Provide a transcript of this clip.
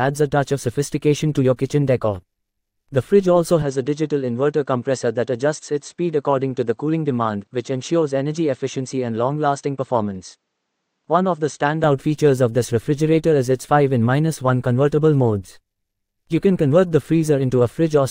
adds a touch of sophistication to your kitchen decor. The fridge also has a digital inverter compressor that adjusts its speed according to the cooling demand, which ensures energy efficiency and long-lasting performance. One of the standout features of this refrigerator is its 5 in 1 convertible modes. You can convert the freezer into a fridge or